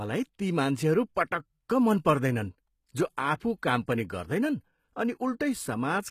मलाई ती मान्छेहरू पटक्क मनपर्दैनन् जो आफू काम पनि गर्दैनन् अनि उल्टै समाजका